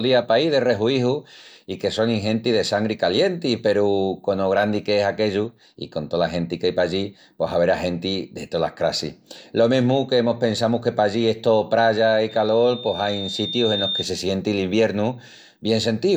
día paí de rehuíju i que sonin genti de sangri calienti peru cono grandi que es aquellu i con tola genti qu'ai pallí pos averá genti de tolas crassis. Lo mesmu que mos pensamus que pallí es tó praya i calol pos ain sitius enos que se sienti l'iviernu bien sentíu.